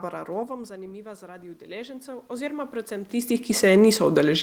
rovom zanimiva zaradi udeležencev oziroma predvsem tistih, ki se je niso udeležili.